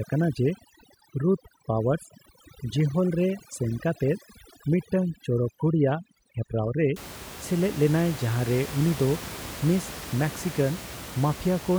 ᱟᱠᱟᱱᱟ ᱡᱮᱹ Ruth Powers ᱡᱮᱦᱳᱞᱨᱮ ᱥᱮᱱ ᱠᱟᱛᱮᱫ ᱢᱤᱫᱴᱟᱝ ᱪᱚᱨᱚᱠ ᱠᱩᱲᱤᱭᱟᱜ ᱦᱮᱯᱨᱟᱣ ᱨᱮ ᱥᱮᱞᱮᱫ ᱞᱮᱱᱟᱭ ᱡᱟᱦᱟᱸᱨᱮ ᱩᱱᱤᱫᱚ ᱢᱤᱥ ᱢᱮᱠᱥᱤᱠᱟᱱ ᱢᱟᱯᱷᱤᱭᱟ ᱠᱚ